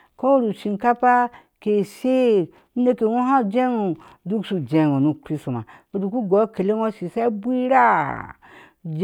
kowiyir ushinkafa kesheak uneke e inyo haa jewo duk shu jéwo no chrisma, ke duc u gou akele awo a gwira je